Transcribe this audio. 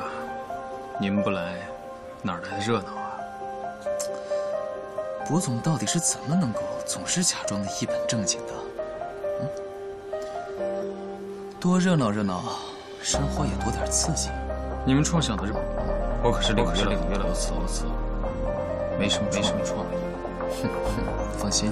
你们不来，哪来的热闹啊？博总到底是怎么能够总是假装的一本正经的？嗯，多热闹热闹生活也多点刺激。你们创想的我可是领略了很多次了，没什么创意。哼，放心。